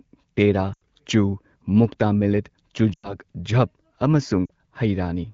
ꯇꯦꯔꯥ, ꯆꯨ, ꯃꯨꯛꯇꯥ ꯃꯤꯂꯦꯠ, ꯆꯨꯖꯥꯛ ꯓꯞ ꯑꯃꯁꯨꯡ ꯍꯩꯔꯥꯅꯤ꯫